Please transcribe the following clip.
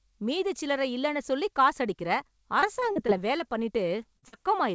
மீதி சில்லறை இல்லன்னு சொல்லி காசு அடிக்கிற, அரசாங்கத்துல வேல பண்ணிட்டு வெக்கமா